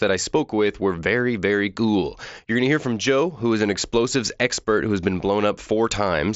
that I spoke with were very, very cool. You're going to hear from Joe, who is an explosives expert who's been blown up four times.